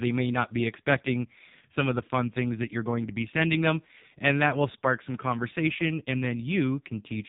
they may not be expecting some of the fun things that you're going to be sending them. And that will spark some conversation. And then you can teach